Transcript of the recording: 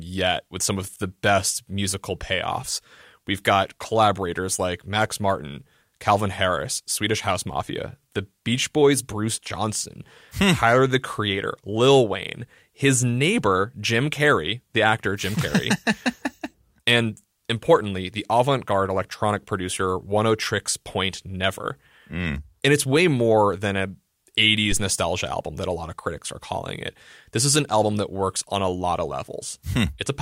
yet, with some of the best musical payoffs. We've got collaborators like Max Martin, Calvin Harris, Swedish House Mafia, The Beach Boys' Bruce Johnston, hmm. Tyler the Creator, Lil Wayne, his neighbor, Jim Carrey, the actor Jim Carrey, and importantly, the avant garde electronic producer One O oh Tricks Point Never. Mm. And it's way more than a 80s nostalgia album that a lot of critics are calling it. This is an album that works on a lot of levels. Hmm. It's a